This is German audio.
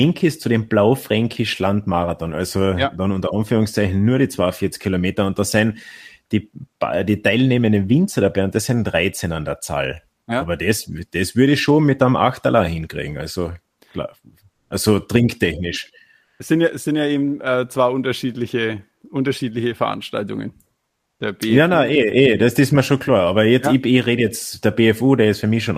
Link ist zu dem Blaufränkisch-Landmarathon. Also ja. dann unter Anführungszeichen nur die 42 Kilometer. Und da sind die, die teilnehmenden Winzer dabei und das sind 13 an der Zahl. Ja. Aber das, das würde ich schon mit einem Achterler hinkriegen. Also, also trinktechnisch. Es sind ja, es sind ja eben äh, zwar unterschiedliche, unterschiedliche Veranstaltungen. Der BFU. Ja, na eh, eh, das, ist mir schon klar. Aber jetzt, ja. ich, ich rede jetzt, der BFU, der ist für mich schon